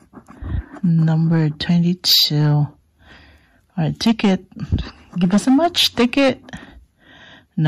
number 22 all right ticket give us a match ticket